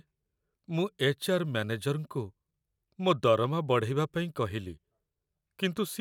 ମୁଁ ଏଚ୍.ଆର୍. ମ୍ୟାନେଜରଙ୍କୁ ମୋ' ଦରମା ବଢ଼େଇବା ପାଇଁ କହିଲି, କିନ୍ତୁ